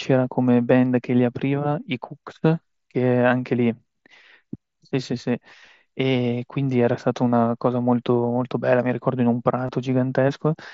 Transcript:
c'era come band che li apriva i Cooks, che anche lì. Sì, sì, sì. E quindi era stata una cosa molto, molto bella. Mi ricordo in un prato gigantesco, un